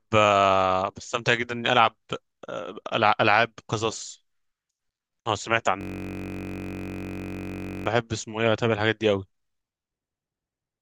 آه، بستمتع جدا اني العب آه، ألع- العاب قصص اه سمعت عنها بحب اسمه ايه اتابع الحاجات دي قوي